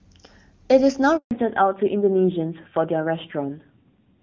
it is now rented out to Indonesians for their restaurant